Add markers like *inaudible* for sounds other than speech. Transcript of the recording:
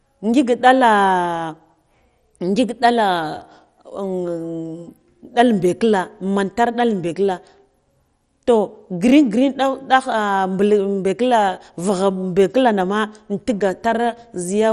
ngik ɗala ngik ɗala *hesitation* ɗal begila man tar ɗal beghila toh green green da ɗakhr ɓule beghila vugha in begila na ma intiga tare zhiya